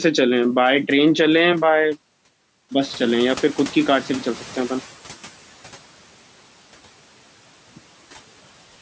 चलें by train चलें by bus चलें या फिर खुद की कार से भी चल सकते हैं अपन